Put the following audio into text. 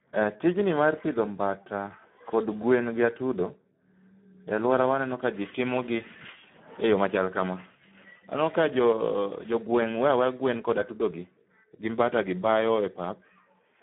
Tijni mar pidho mbata kod gwen gi atudo, e aluorawa aneno kaji timogi eyo machal kama. Aneno ka jogweng' weyo aweya gwen kod atudogi gi mbata gi bayo e pap